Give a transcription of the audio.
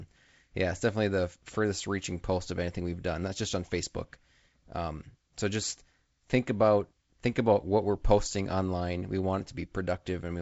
yeah it's definitely the furthest reaching post of anything we've done that's just on facebook um, so just think about think about what we're posting online. We want it to be productive and we